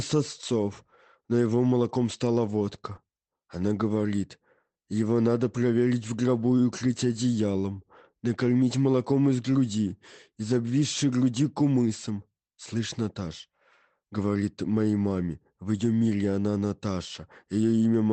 из сосцов, но его молоком стала водка. Она говорит, его надо проверить в гробу и укрыть одеялом накормить молоком из груди, из обвисшей груди кумысом. Слышь, Наташ, говорит моей маме, в ее мире она Наташа, ее имя